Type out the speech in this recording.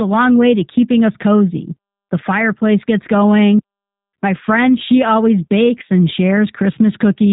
a long way to keeping us cozy. The fireplace gets going. My friend, she always bakes and shares Christmas cookies,